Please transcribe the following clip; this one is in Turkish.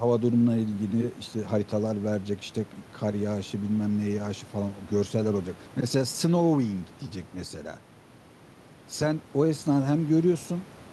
hava durumuna ilgili işte haritalar verecek işte kar yağışı bilmem ne yağışı falan o görseller olacak. Mesela snowing diyecek mesela. Sen o esnada hem görüyorsun